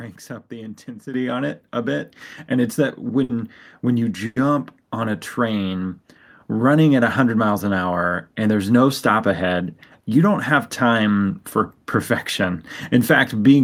cranks up the intensity on it a bit. And it's that when when you jump on a train running at 100 miles an hour and there's no stop ahead, you don't have time for perfection. In fact, being